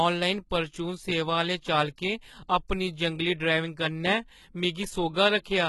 online परचून सेवा आह्‌ले चालकें अपनी जंगली ड्राइविंग कन्नै मिगी सोह्‌ग्गा रक्खेआ